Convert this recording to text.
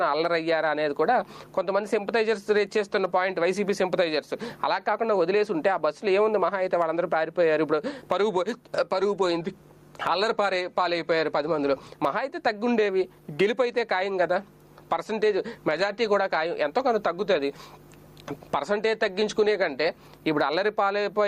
అల్లరయ్యారా అనేది కూడా కొంతమంది సింపతైజర్స్ రేట్ చేస్తున్న పాయింట్ వైసీపీ సింపతైజర్స్ అలా కాకుండా వదిలేసి ఉంటే ఆ బస్సులు ఏముంది మహా అయితే వాళ్ళందరూ పారిపోయారు ఇప్పుడు పరుగు పరుగు పోయింది అల్లరి పారే పాలైపోయారు పది మందిలో మహా అయితే తగ్గుండేవి గెలుపైతే ఖాయం కదా పర్సంటేజ్ మెజార్టీ కూడా ఖాయం ఎంతో కొంత తగ్గుతుంది పర్సంటేజ్ తగ్గించుకునే కంటే ఇప్పుడు అల్లరి పాలైపోయి